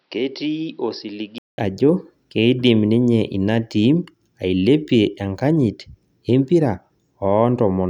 ketii osiligi ajo keidim ninye ina tim ailepie enkanyit empira oo ntomonok